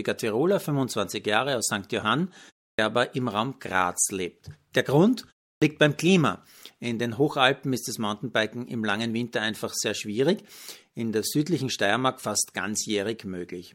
Tiroler, 25 Jahre aus St. Johann, der aber im Raum Graz lebt. Der Grund liegt beim Klima. In den Hochalpen ist das Mountainbiken im langen Winter einfach sehr schwierig in der südlichen Steiermark fast ganzjährig möglich.